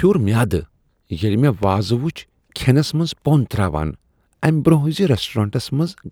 پِھیوٗر میادٕ ییلِہ مےٚ وازٕ وُچھ کھینس منٛز پۄنٛد تراوان امہ برۄنہہ زِ ریسٹورینٹس منز